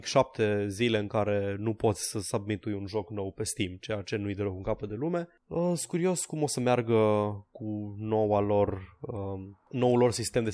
7 zile în care nu poți să submitui un joc nou pe Steam, ceea ce nu-i deloc un capăt de lume. Sunt curios cum o să meargă cu noua lor, um, noul lor sistem de